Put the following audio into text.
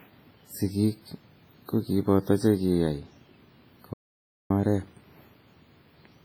Sikiik ko kiboto che kiyay kobak oret.